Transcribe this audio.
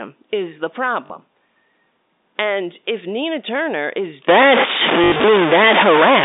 is the problem. And if Nina Turner is that is being that harassed,